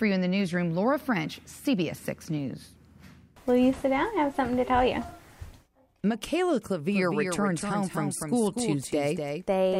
for you in the newsroom, Laura French, CBS 6 News. Will you sit down? I have something to tell you. Michaela Clavier returns home from school Tuesday. They